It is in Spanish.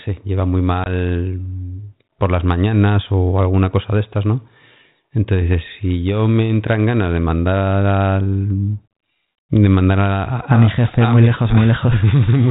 sé, lleva muy mal por las mañanas o alguna cosa de estas, ¿no? Entonces, si yo me entran ganas de mandar al... De mandar a, a, mi jefe muy lejos, muy lejos. muy